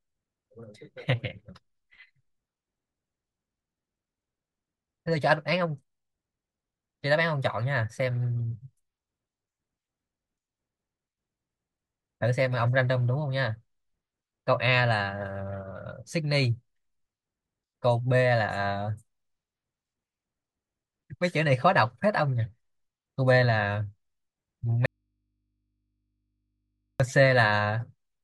Thế tôi cho đáp án ông cho đáp án ông chọn nha xem thử xem ông random đúng không nha câu A là Sydney câu B là mấy chữ này khó đọc hết ông nha câu B là Mel- câu C là